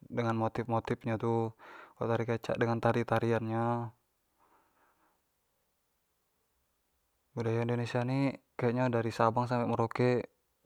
dengan motif motif nyo tu, kalau tari kecak dengan tarian tarian nyo, budayo indonesia i kyak nyo dari sabang sampai merauke